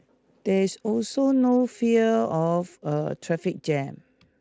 there's also no fear of a traffic jam